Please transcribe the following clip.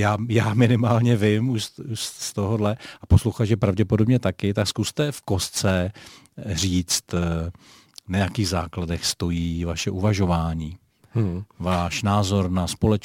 já, já minimálně vím už, už z tohohle a posluchače pravděpodobně taky, tak zkuste v kostce říct, eh, na jakých základech stojí vaše uvažování, hmm. váš názor na